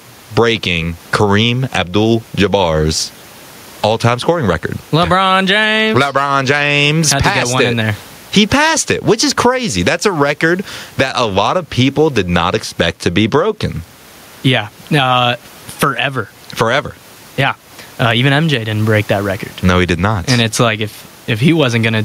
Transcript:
breaking Kareem Abdul Jabbar's all time scoring record. LeBron James. LeBron James. passed one it. in there? He passed it, which is crazy. That's a record that a lot of people did not expect to be broken. Yeah. Uh, forever. Forever. Yeah. Uh, even MJ didn't break that record. No, he did not. And it's like if if he wasn't going to